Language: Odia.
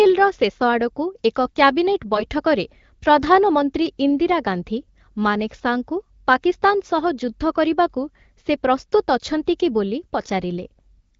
ଏପ୍ରିଲ୍‌ର ଶେଷଆଡ଼କୁ ଏକ କ୍ୟାବିନେଟ୍‌ ବୈଠକରେ ପ୍ରଧାନମନ୍ତ୍ରୀ ଇନ୍ଦିରା ଗାନ୍ଧୀ, ମାନେକ୍‌ଶା'ଙ୍କୁ ପାକିସ୍ତାନ ସହ ଯୁଦ୍ଧ କରିବାକୁ 'ସେ ପ୍ରସ୍ତୁତ ଅଛନ୍ତି କି' ବୋଲି ପଚାରିଲେ ।